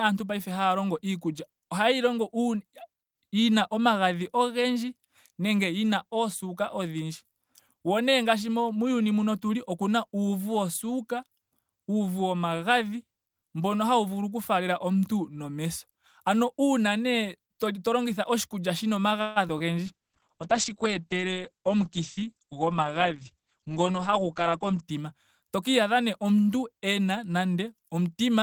paife aantu haya longo iikulya. ohayeyi longo uun- yina omagadhi ogendji. ye nenge yina osuuka odhindji. Yo nee ngaashi muuyuni mbu tuli omuna uuvu wosuuka. uuvu womagadhi mbono hawu vulu oku faalela omuntu nomeso. Ano uuna nee to li to longitha oshikulya shina omagadhi ogendji otashi ku etele omukithi gomagadhi ngono hagu kala komutima. To ka iyadha nee omuntu ena nando omutima